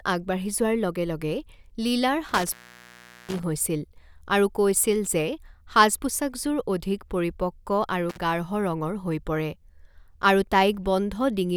আগবাঢ়ি যোৱাৰ লগে লগে লীলাৰ হৈছিল আৰু কৈছিল যে সাজ পোছাকযোৰ অধিক পৰিপক্ক আৰু গাঢ় ৰঙৰ হৈ পৰে আৰু তাইক বন্ধ